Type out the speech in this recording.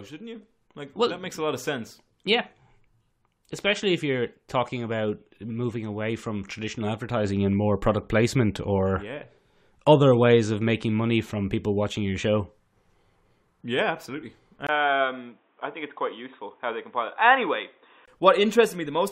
shouldn't you? Like, well, that makes a lot of sense. Yeah, especially if you're talking about moving away from traditional advertising and more product placement or yeah. other ways of making money from people watching your show. Yeah, absolutely. Um, I think it's quite useful how they compile it. Anyway, what interested me the most